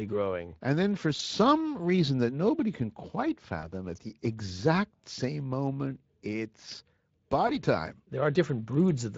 growing. And then, for some reason that nobody can quite fathom, at the exact same moment, it's body time. There are different broods of